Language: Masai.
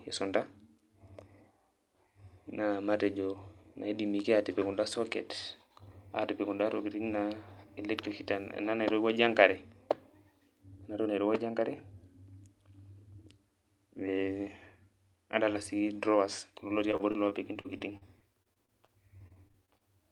isunda, naa matejo naidimieki atipik kuda socket, atipik kuda tokiting naa electric heater ena nairowuajie enkare, enatoki nairowuajie enkare, adalta si drawers kulo lotii abori lopiki ntokiting.